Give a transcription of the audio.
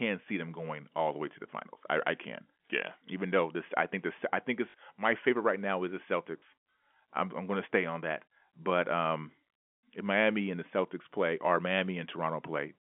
can see them going all the way to the finals. I, I can. Yeah. Even though this, I think this, I think it's my favorite right now is the Celtics. I'm, I'm going to stay on that. But um, if Miami and the Celtics play, or Miami and Toronto play,